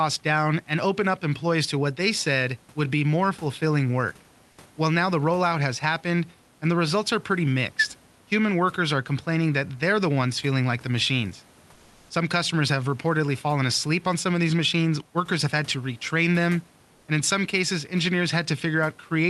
costs down and open up employees to what they said would be more fulfilling work. Well, now the rollout has happened, and the results are pretty mixed. Human workers are complaining that they're the ones feeling like the machines. Some customers have reportedly fallen asleep on some of these machines, workers have had to retrain them, and in some cases, engineers had to figure out creative